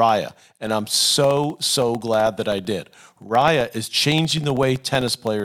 Ria, and I'm so, so glad that I did. Ria is changing the way tennis players